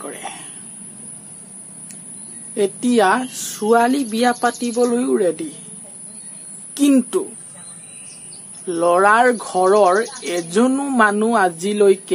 কৰে এতিয়া ছোৱালী বিয়া পাতিবলৈও ৰেডি কিন্তু ল'ৰাৰ ঘৰৰ এজনো মানুহ আজিলৈকে